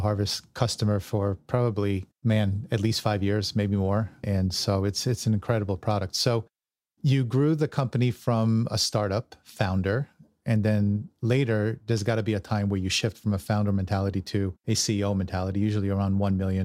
Harvest customer for probably, man, at least five years, maybe more. And so it's it's an incredible product. So you grew the company from a startup founder. And then later, there's got to be a time where you shift from a founder mentality to a CEO mentality, usually around 1 million